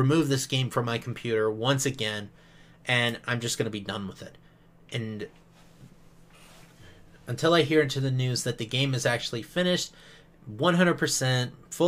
remove this game from my computer once again, and I'm just going to be done with it. And until I hear into the news that the game is actually finished, 100% fully